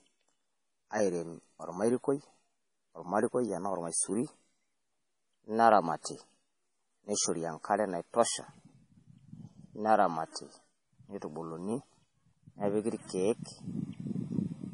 airem ormairikuoi enaa ormaisuri neramati neishori enkare naitosha neramati neitubuluni irkiek